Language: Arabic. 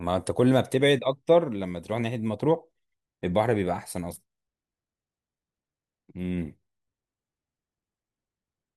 ما أنت كل ما بتبعد أكتر لما تروح ناحية مطروح البحر بيبقى أحسن أصلا امم